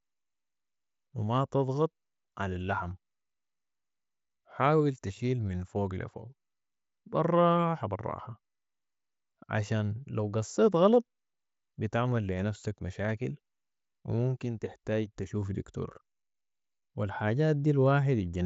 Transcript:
وما تضغط علي اللحم، حاول تشيل من فوق لي فوق ، براحة براحة ، عشان لو قصيت غلط بتعمل لي نفسك مشاكل و ممكن تحتاج تشوف دكتور و الحاجات دي الواحد يجنبها